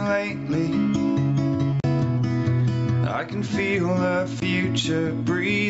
lately. I can feel the future breathing